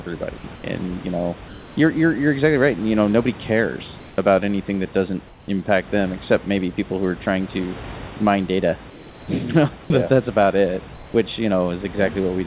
everybody, and you know, you're you're you're exactly right. You know, nobody cares about anything that doesn't impact them, except maybe people who are trying to mine data. yeah. that's about it. Which you know is exactly what we